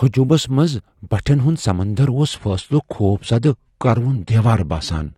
ہجومس منز بٗٹھین ہٗند سمندر اوس فٲصلٗك خوف زدہ کروٗن دیوار باسان ۔